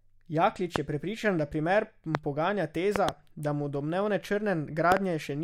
Jaklič je prepričan, da primer poganja teza, da mu domnevne črne gradnje še